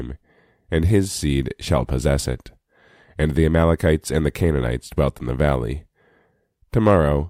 and his seed shall possess it. And the Amalekites and the Canaanites dwelt in the valley. Tomorrow,